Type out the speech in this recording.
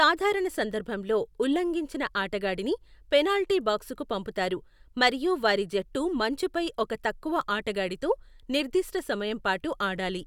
సాధారణ సందర్భంలో, ఉల్లంఘించిన ఆటగాడిని పెనాల్టీ బాక్సుకు పంపుతారు మరియు వారి జట్టు మంచుపై ఒక తక్కువ ఆటగాడితో నిర్దిష్ట సమయం పాటు ఆడాలి.